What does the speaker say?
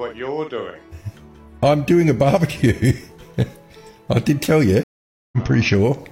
what you're doing. I'm doing a barbecue. I did tell you, I'm pretty ah, sure.